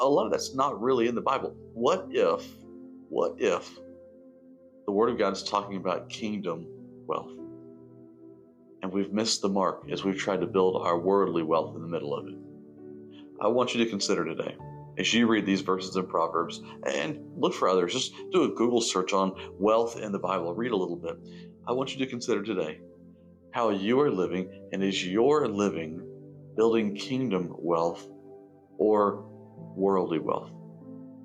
A lot of that's not really in the Bible. What if, what if the Word of God is talking about kingdom wealth. And we've missed the mark as we've tried to build our worldly wealth in the middle of it. I want you to consider today as you read these verses in Proverbs and look for others. Just do a Google search on wealth in the Bible, read a little bit. I want you to consider today how you are living and is your living building kingdom wealth or worldly wealth.